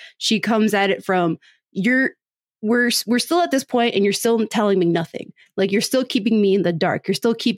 she comes at it from you're we're we're still at this point and you're still telling me nothing. Like you're still keeping me in the dark. You're still keeping